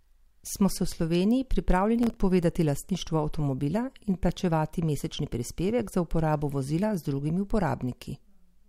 Smo se v Sloveniji pripravljeni odpovedati lastništvu avtomobila in plačevati mesečni prispevek za uporabo vozila z drugimi uporabniki?